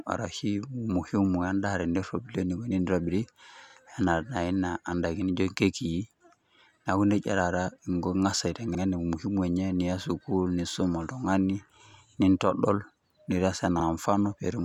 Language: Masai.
ashu muhimu endaa enioni tenitobiri ndaiki naijo kekii , niaku nejia tata